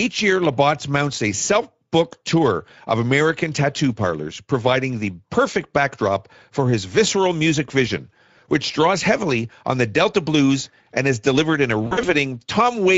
each year La Botz mounts a self booked tour of American tattoo parlors, providing the perfect backdrop for his visceral music vision, which draws heavily on the Delta blues and is delivered in a riveting Tom